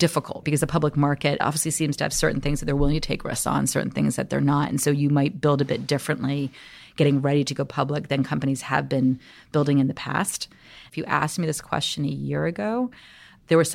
difficult because the public market obviously seems to have certain things that they're willing to take risks on, certain things that they're not. And so you might build a bit differently getting ready to go public than companies have been building in the past. If you asked me this question a year ago, there were some